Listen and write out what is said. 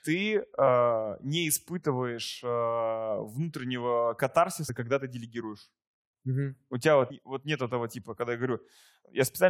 Ты э, не испытываешь э, внутреннего катарсиса, когда ты делегируешь. Угу. У тебя вот, вот нет этого типа, когда я говорю, я специально